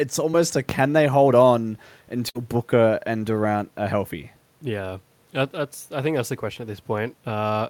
it's almost a can they hold on until Booker and Durant are healthy? Yeah, that, that's. I think that's the question at this point. Uh,